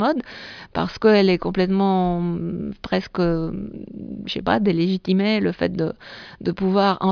mode parce qu'elle est complètement mm, presque, je sais pas, délégitimée, le fait de, pouvoir, enfin